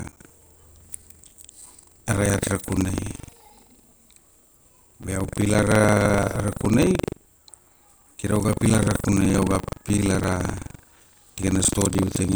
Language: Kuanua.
ara iat Rakunai. Ba iau pil ara Rakunai, kir iau ga pil ara Rakunai, iau ga pil ara, tikana store di vatang